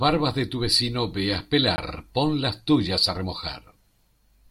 barbas de tu vecino veas pelar, pon las tuyas a remojar.